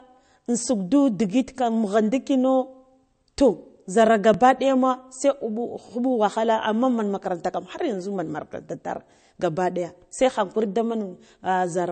unsukdu digit ka mugha ndikino toh zhara gaba ɗayama se uɓu khuɓu wahala amma man makaranta kam haryanzu man markaranta tar gaba ɗaya se hankuri damna ah zhara